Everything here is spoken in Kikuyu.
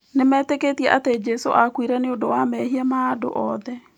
Nĩmetĩkĩtie atĩ Jesũ aakuire nĩ ũndũ wa mehia ma andũ othe.